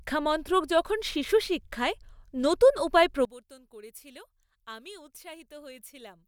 শিক্ষা মন্ত্রক যখন শিশু শিক্ষায় নতুন উপায় প্রবর্তন করেছিল, আমি উৎসাহিত হয়েছিলাম।